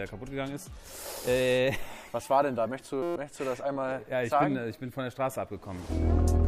kaputt gegangen ist. Äh, Was war denn da? Möchtest du, möchtest du das einmal ja, ich sagen? Bin, äh, ich bin von der Straße abgekommen.